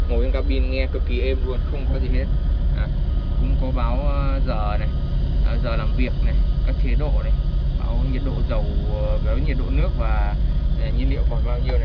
ngồi trong cabin nghe cực kỳ êm luôn không có gì hết à, cũng có báo giờ này giờ làm việc này các chế độ này báo ờ, nhiệt độ dầu báo ờ, nhiệt độ nước và ờ, nhiên liệu còn bao nhiêu này